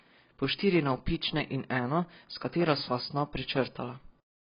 Po štiri navpične in eno, s katero sva snop prečrtala.